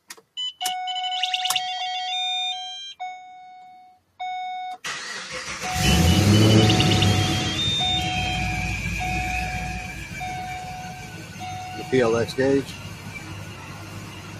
The PLX gauge.